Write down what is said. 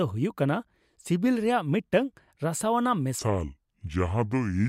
ᱫᱚ ᱦᱩᱭᱩᱜ ᱠᱟᱱᱟ ᱥᱤᱵᱤᱞ ᱨᱮᱭᱟᱜ ᱢᱤᱫᱴᱟᱝ ᱨᱟᱹᱥᱠᱟᱹᱣᱟᱱᱟᱜ ᱢᱮᱥᱟᱞ ᱡᱟᱦᱟᱸ ᱫᱚ ᱤᱧ